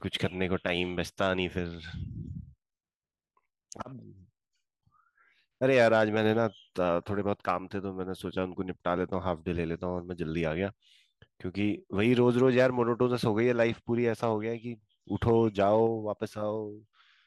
कुछ करने को टाइम बचता नहीं फिर अब अरे यार आज मैंने ना त- थोड़े बहुत काम थे तो मैंने सोचा उनको निपटा लेता हूँ हाफ डे ले लेता हूँ और मैं जल्दी आ गया क्योंकि वही रोज रोज यार मोनोटोनस हो गई है लाइफ पूरी ऐसा हो गया है कि उठो जाओ वापस आओ